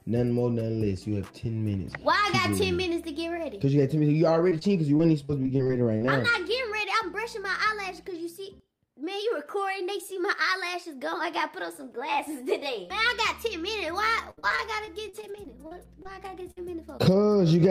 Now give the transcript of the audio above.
None more, none less. You have ten minutes. Why I got ten ready. minutes to get ready? Cause you got ten minutes. You already cheating because you weren't even supposed to be getting ready right now. I'm not getting ready. I'm brushing my eyelashes because you see. Man, you recording, they see my eyelashes gone. I gotta put on some glasses today. Man, I got 10 minutes. Why why I gotta get 10 minutes? What why I gotta get 10 minutes for? Cause you